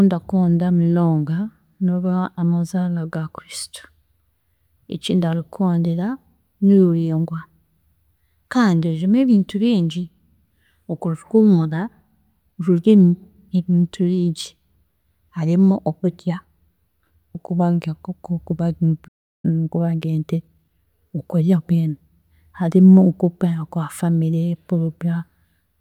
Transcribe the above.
orundakunda munonga n'orw'amazaarwa ga kriistu. Ekindarukundira niruringwa kandi rurimu ebintu bingi orwo ruhuumura rurimu ebintu bingi, harimu okurya; okubaaga enkoko, okubaaga empunu, okubaaga ente okurya mbwenu, harimu nk'okubeera kwa family kuruga